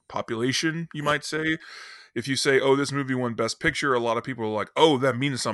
population, you might say. If you say, oh, this movie won Best Picture, a lot of people are like, oh, that means